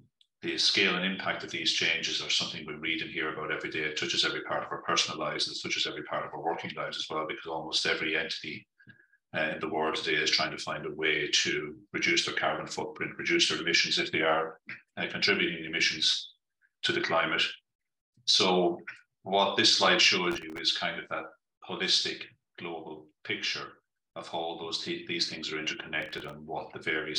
the scale and impact of these changes are something we read and hear about every day. It touches every part of our personal lives and it touches every part of our working lives as well, because almost every entity uh, in the world today is trying to find a way to reduce their carbon footprint, reduce their emissions if they are uh, contributing emissions to the climate. So, what this slide shows you is kind of that holistic global picture of how those th these things are interconnected and what the various